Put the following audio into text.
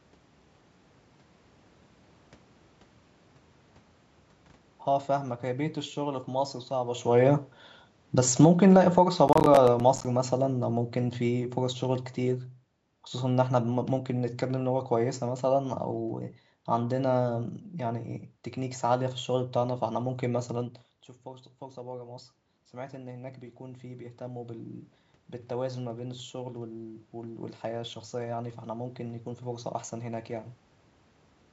اه فاهمك هي بيئة الشغل في مصر صعبة شوية بس ممكن نلاقي فرصة برا مصر مثلا أو ممكن في فرص شغل كتير خصوصا إن إحنا بم- ممكن نتكلم لغة كويسة مثلا أو عندنا يعني تكنيكس عالية في الشغل بتاعنا فإحنا ممكن مثلا نشوف فرصة فرصة برا مصر سمعت إن هناك بيكون في بيهتموا بال... بالتوازن ما بين الشغل وال... وال... والحياة الشخصية يعني فإحنا ممكن يكون في فرصة أحسن هناك يعني